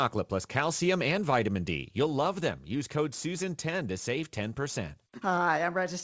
chocolate plus calcium and vitamin D. You'll love them. Use code SUSAN10 to save 10%. Hi, I'm registered